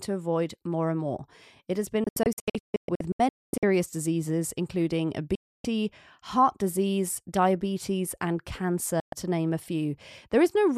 to avoid more and more. It has been associated with many serious diseases, including obesity, heart disease, diabetes, and cancer, to name a few. There is no